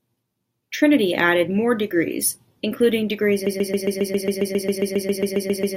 Trinity added more degrees, including degrees in